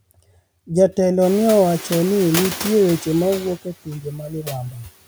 Jatelo ni osewacho ni nitie weche ma wuok e pinje ma libamba.